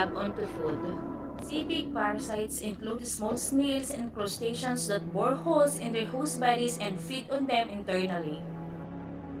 onto food. Sea pig parasites include small snails and crustaceans that bore holes in their host bodies and feed on them internally.